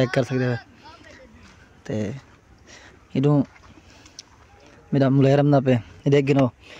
check कर सकते हो ते इधर मेरा मुलहरमना पे ये देख गिनो